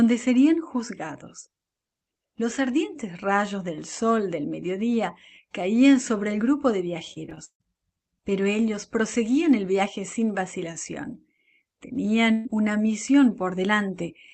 serían juzgados. Los ardientes rayos del sol del mediodía caían sobre el grupo de viajeros, pero ellos proseguían el viaje sin vacilación. Tenían una misión por delante